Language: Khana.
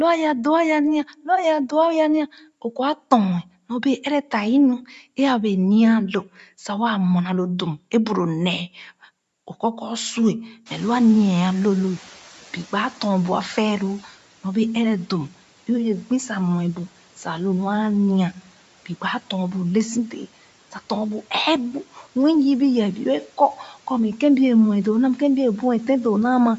lo a ya doo a ya nya lo a ya doo ya nya o kɔ a tɔn nyo bee ɛrɛ fah inu e a bee nya a lo sa waa mue naa lo dum e bu lo nee o kɔ kɔ su ah nɛ lo a nya a lo lo bu gbaa tɔn bu a fɛɛ loo nyo bee ɛrɛ dum e ̄ ge gbu sa mue bu sa lo nu nya bu gba biye be wɛɛ kɔ kɔ mɛ kèn bu wɛɛ mue doo naa ma kèn bu wɛɛ buete doo naa ma